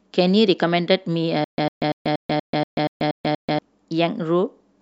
can you recommend me a Yang Road